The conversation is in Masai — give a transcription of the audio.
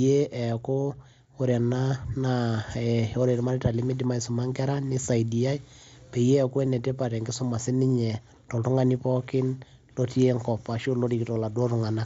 eeku ore ena naa ore ilmareita lemiidim aisuma nkera nisaidiae peyie eeku enetipat enkisuma toltung'ani pookin otii enkop ashu orikito iladuoo tung'anak.